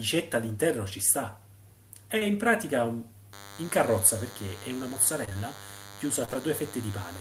ricetta all'interno ci sta. È in pratica un- in carrozza perché è una mozzarella chiusa tra due fette di pane.